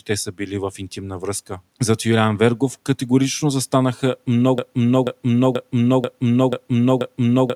те са били в интимна връзка. Зад Юлиан Вергов категорично застанаха много